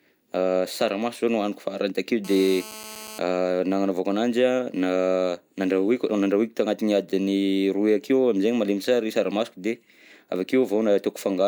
a tsaramaso zao no nohaniko farany takeo, de nagnanaovako ananjy an na- nandrahoiko nandrahoiko tanatiny adiny roy akeo amizay malemy tsara i tsaramaso, de avy akeo vao nataoko fangarony